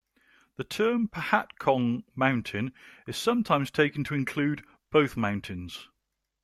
The term "Pohatcong Mountain" is sometimes taken to include both mountains.